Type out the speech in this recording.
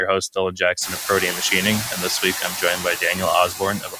your host, Dylan Jackson of Protean Machining, and this week I'm joined by Daniel Osborne of